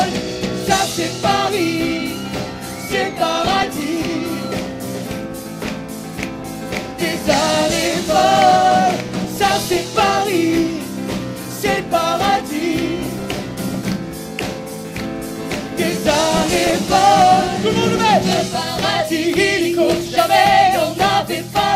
ça c'est Paris, c'est paradis.